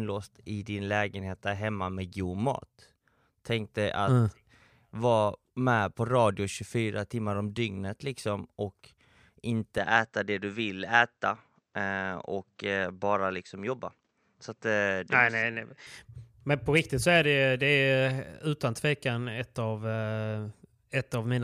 inlåst i din lägenhet där hemma med god mat. Tänk dig att mm. vara med på radio 24 timmar om dygnet liksom och inte äta det du vill äta eh, och eh, bara liksom jobba. Så att, eh, nej, måste... nej, nej. Men på riktigt så är det, det är utan tvekan ett av eh, ett av mina